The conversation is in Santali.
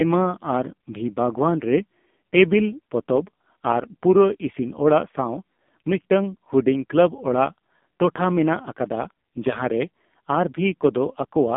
ᱟᱭᱢᱟ ᱟᱨᱹᱵᱷᱤ ᱵᱟᱜᱣᱟᱱ ᱨᱮ ᱴᱮᱵᱤᱞ, ᱯᱚᱛᱚᱵ ᱟᱨ ᱯᱩᱨᱟᱹ ᱤᱥᱤᱱ ᱚᱲᱟᱜ ᱥᱟᱣ ᱢᱤᱫᱴᱟᱝ ᱦᱩᱰᱤᱧ ᱠᱞᱟᱵ ᱚᱲᱟᱜ ᱴᱚᱴᱷᱟ ᱢᱮᱱᱟᱜ ᱟᱠᱟᱫᱟ ᱡᱟᱦᱟᱨᱮ ᱟᱨᱹᱵᱷᱤᱼᱠᱚᱫᱚ ᱟᱠᱚᱣᱟᱜ